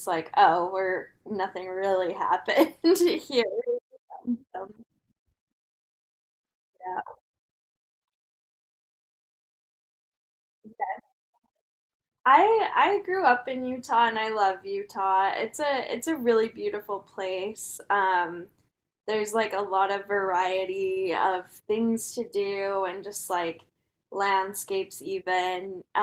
like, oh, we're nothing really happened here. Um, I I grew up in Utah and I love Utah. It's a it's a really beautiful place. Um, there's like a lot of variety of things to do and just like landscapes even.